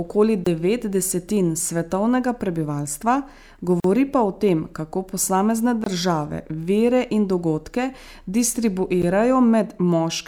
okoli devet desetin svetovnega prebivalstva, govori pa o tem, kako posamezne države vire in dogodke distribuirajo med moške